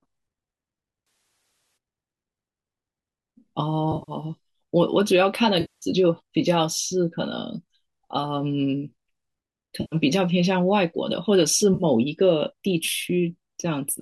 哦，我我主要看的史就比较是可能，嗯，可比较偏向外国的，或者是某一个地区这样子